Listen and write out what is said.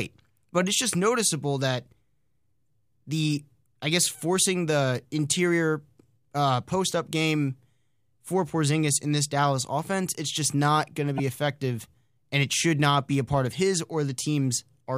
But it's just noticeable that the, I guess, forcing the interior uh, post up game for Porzingis in this Dallas offense, it's just not going to be effective and it should not be a part of his or the team's